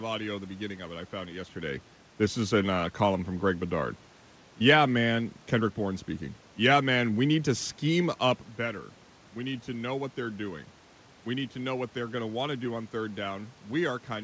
audio of the beginning of it. I found it yesterday. This is in a column from Greg Bedard. Yeah, man. Kendrick Bourne speaking. Yeah, man. We need to scheme up better. We need to know what they're doing. We need to know what they're going to want to do on third down. We are kind